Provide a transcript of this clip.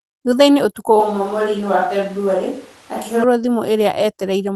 Thutha-inĩ ũtukũ ũmwe mweri-inĩ wa Februarĩ, akĩhũrĩrwo thimũ ĩrĩa eetereire